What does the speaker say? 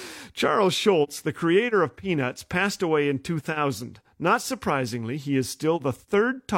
Charles Schulz, the creator of Peanuts, passed away in 2000. Not surprisingly, he is still the third